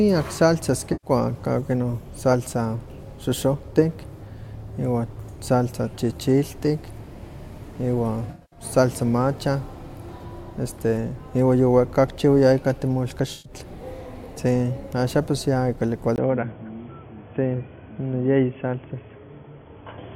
miak salsas kikuah, salsa xoxohtik, iwan salsa chichiltik, iwa salsa macha, este iwa yokehka kichiwayayah ka temolkaxitl, sí. Axa pues ya ka licuadora, sí inon yeyi salsas.